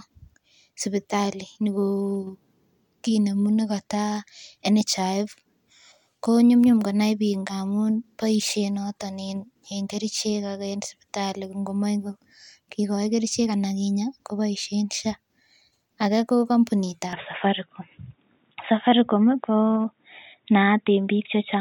sipitali nikokimemu nekata National Hospital Insurance Fund ko nyumnyum konai biik amun boisien noton en kerichek ak en sipitali ngomoee kikoi kerichek ana kinyaa koboisien Social Health Authority ake ko kampunit ab Safaricom, Safaricom ko naat en biik chechang